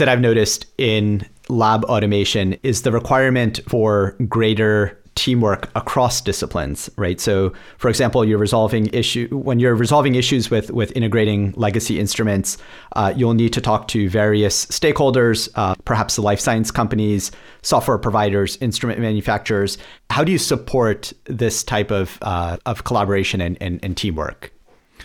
that I've noticed in lab automation is the requirement for greater teamwork across disciplines, right? So, for example, you're resolving issue when you're resolving issues with with integrating legacy instruments, uh, you'll need to talk to various stakeholders, um, perhaps the life science companies, software providers, instrument manufacturers. How do you support this type of uh, of collaboration and, and, and teamwork?